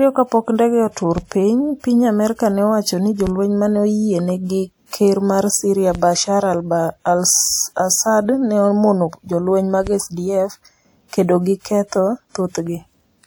ariyo kapok ndege otur piny, piny Amerka ne owacho ni jolweny mane oyiene gi ker mar Syria Bashar al-Assad ne omono jolweny mag SDF kendo giketho thothgi.